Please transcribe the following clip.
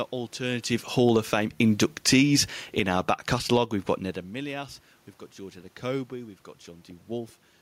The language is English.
alternative Hall of Fame inductees in our back catalogue. We've got Nenad Milijas, we've got George Elokobi, we've got John de Wolf,